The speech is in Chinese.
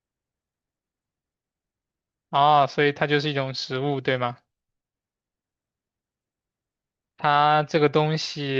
哦，所以它就是一种食物，对吗？它这个东西